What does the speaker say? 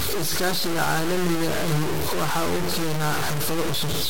Iskaashiga caalamiga ahi waxa uu keenaa xirfado cusub.